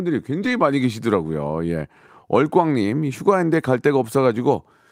분들이 굉장히 많이 계시더라고요. 예. 얼광님 휴가인데 갈 데가 없어가지고